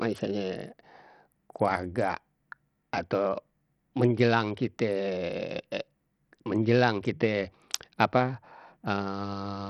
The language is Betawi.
masale keluarga, atau menjelang kite menjelang kite apa